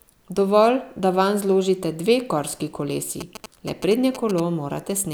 Dovolj, da vanj zložite dve gorski kolesi, le prednje kolo morate